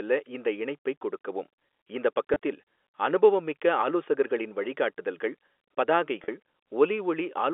செல்ல இந்த இணைப்பை கொடுக்கவும் இந்தப் பக்கத்தில், அனுபவமிக்க ஆலோசகர்களின் வழிகாட்டுதல்கள், பதாகைகள், ஒலி ஔி